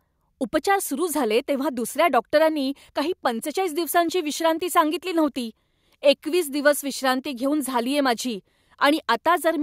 उपचार सुरू झाले तेव्हा दुसऱ्या डॉक्टरांनी काही पंचेचाळीस दिवसांची विश्रांती सांगितली नव्हती. एकवीस दिवस विश्रांती घेऊन झालीये माझी आणि आता जर मी